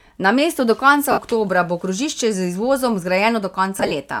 Namesto do konca oktobra bo krožišče z izvozom zgrajeno do konca leta.